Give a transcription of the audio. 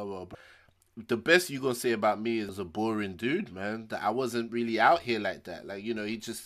blah, blah. The best you going to say about me is was a boring dude, man. That I wasn't really out here like that. Like, you know, he just